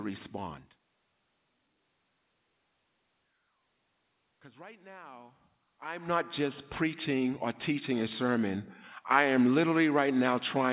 respond. Because right now, I'm not just preaching or teaching a sermon. I am literally right now trying